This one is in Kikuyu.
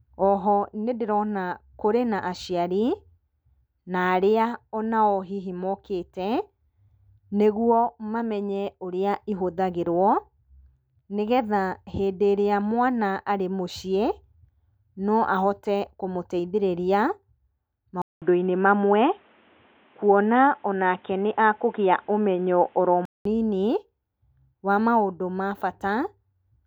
Oho nĩndĩrona kũrĩ na aciari, na arĩa onao hihi mokĩte nĩguo mamenye ũrĩa ihũthagĩrwo. Nĩ getha hĩndĩ ĩrĩa mwana arĩ mũciĩ no ahote kũmũteithĩrĩria maũndũ-inĩ mamwe, kuona onake nĩakũgĩa ũmenyo oro mũnini wa maũndũ ma bata,